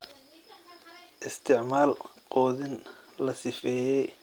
Isticmaal quudin la sifeeyay